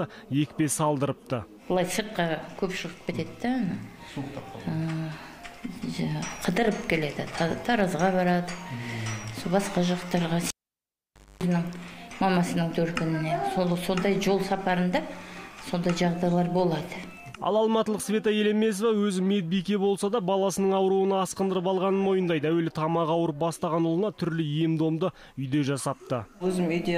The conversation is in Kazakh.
екпе салдырыпты былай сыртқа көп шығып кетеді да қыдырып келеді таразға барады сол басқа жақтарға өзінің мамасының төркініне сол сондай жол сапарында сондай жағдайлар болады ал алматылық света елемесова өзі медбике болса да баласының ауруына асқындырып алғанын мойындайды әуелі тамағы ауырып бастаған ұлына түрлі ем үйде жасапты өзім үйде